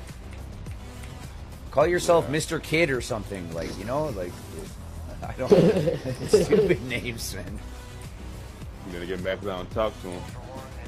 Call yourself yeah. Mr. Kid or something. Like you know, like I don't. stupid names, man. I'm gonna get mad because I don't talk to him.